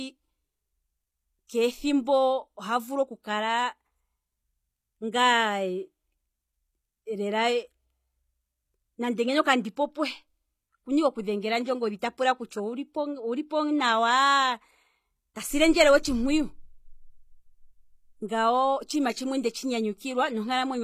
keethimbo ohavulu oku kala ngaa lela nande ngeno kandipo puhe, oha vulu oku dhenge landje ongodhi ta pula ngele ondi lipo ngaa nawa, ta silendje lela otshimpwiyu, ngano otshiima tshimwe ndetshi nyanyukilwa, nonkalamwenyo